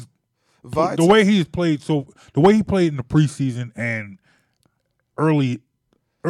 Vides- the way he's played. So the way he played in the preseason and early,